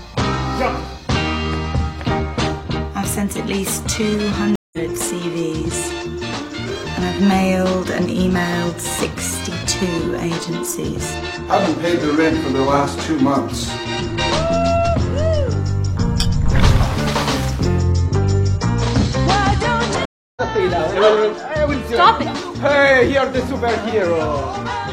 Jump! I've sent at least 200 CVs, and I've mailed and emailed 62 agencies. I haven't paid the rent for the last two months. Just so you know. Stop it. Hey, you're the superhero.